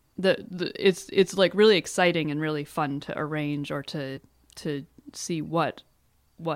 the, the it's it's like really exciting and really fun to arrange or to to see what